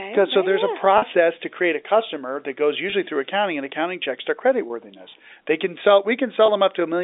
Because so there's a process to create a customer that goes usually through accounting, and accounting checks their credit worthiness. They can sell. We can sell them up to a million